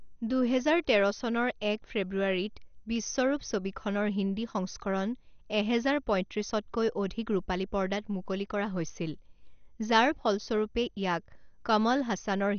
দুহেজাৰ তেৰ চনৰ এক ফেব্ৰুৱাৰী ত বিশ্বৰূপ ছবিখনৰ হিন্দী সংস্কৰণ এহেজাৰ পঁইত্ৰিছতকৈ অধিক ৰূপালী পৰ্দাত মুকলি কৰা হৈছিল, যাৰ ফলস্বৰূপে ইয়াক কমল হাসানৰ